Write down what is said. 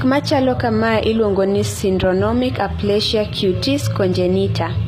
machalo kamae iluongo ni syndromic aplasia cutis congenita